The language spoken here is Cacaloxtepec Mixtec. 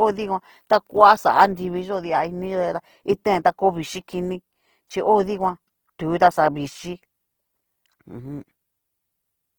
o dikan ta koa xá anriviiyodia iniyodia iten ta koo vixhíi kini chi o dikan tu ta xa vixhíi, ho juumm.